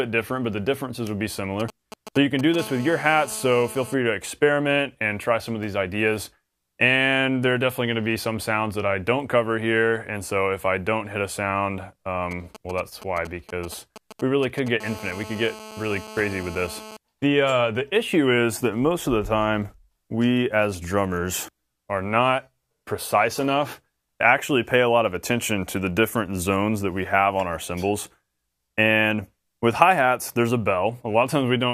bit different, but the differences would be similar. So you can do this with your hats, so feel free to experiment and try some of these ideas. And there are definitely going to be some sounds that I don't cover here. And so if I don't hit a sound, um, well, that's why, because we really could get infinite. We could get really crazy with this. The, uh, the issue is that most of the time, we as drummers are not precise enough to actually pay a lot of attention to the different zones that we have on our cymbals. And with hi-hats, there's a bell. A lot of times we don't